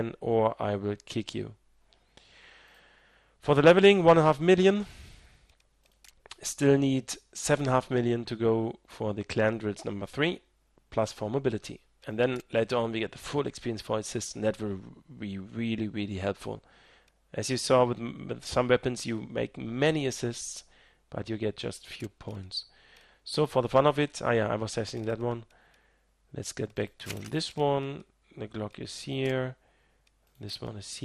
or I will kick you. For the leveling, 1.5 million. Still need 7.5 million to go for the clan drills number 3, plus for mobility. And then later on we get the full experience for assist and that will be really, really helpful. As you saw with, with some weapons you make many assists but you get just few points. So for the fun of it, ah yeah, I was testing that one. Let's get back to this one. The Glock is here. This one is